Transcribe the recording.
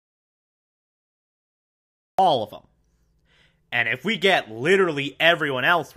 all of them. And if we get literally everyone else